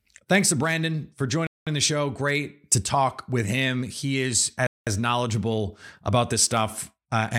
Thanks to Brandon for joining the show. Great to talk with him. He is as knowledgeable about this stuff uh,